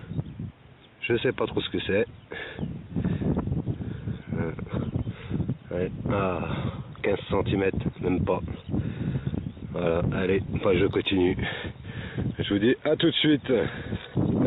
Je sais pas trop ce que c'est. Euh, ah, 15 cm, même pas. Voilà, allez, pas je continue. Je vous dis à tout de suite.